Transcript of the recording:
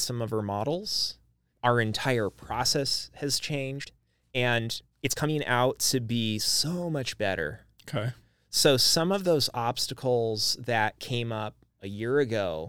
some of our models. Our entire process has changed. And it's coming out to be so much better. Okay. So, some of those obstacles that came up a year ago